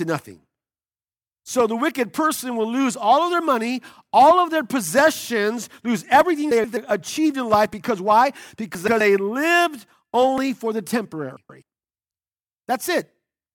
To nothing. So the wicked person will lose all of their money, all of their possessions, lose everything that they achieved in life because why? Because they lived only for the temporary. That's it